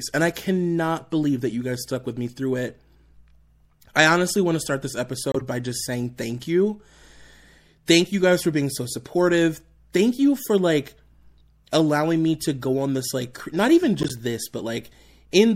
and I cannot believe that you guys stuck with me through it. I honestly want to start this episode by just saying thank you. Thank you guys for being so supportive. Thank you for like allowing me to go on this like not even just this, but like in